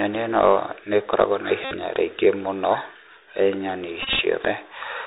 nyoni ĩno nĩ ĩkoragwo na ihenya rĩingĩ mũno he nyoni ciothe,